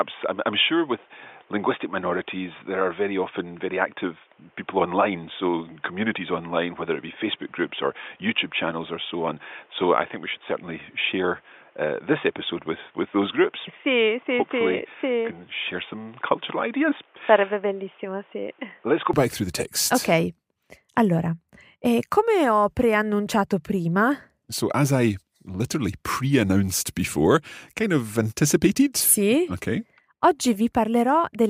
perhaps I'm, I'm sure with linguistic minorities, there are very often very active people online, so communities online, whether it be Facebook groups or YouTube channels or so on. So I think we should certainly share uh, this episode with, with those groups. Sì, sì, Hopefully sì, Can share some cultural ideas. Sarebbe bellissimo, sì. Let's go back through the text. Ok, allora, eh, come ho preannunciato prima... So as I literally pre-announced before, kind of anticipated. Sì. Okay. Oggi vi parlerò della